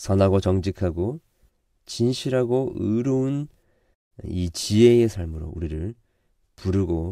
선하고 정직하고 진실하고 의로운 이 지혜의 삶으로 우리를 부르고